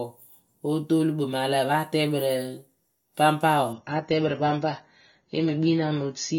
óo toolu kpɨ. Mɨŋ ǝ lǝh pɨ atɛɛ kpɨ rɨ, paŋpa wɔɔ, áa tɛɛ kpɨ rɨ paŋpa, ée mɨ kpii naa mɨ sii